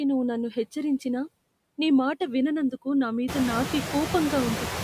నువ్వు నన్ను హెచ్చరించినా నీ మాట విననందుకు నా మీద నాకే కోపంగా ఉంది.